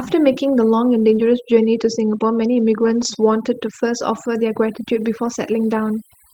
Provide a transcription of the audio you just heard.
after making the long and dangerous journey to Singapore many immigrants wanted to first offer their gratitude before settling down